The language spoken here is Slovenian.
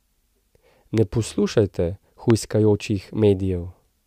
Ne poslušajte hujskajočih medijev!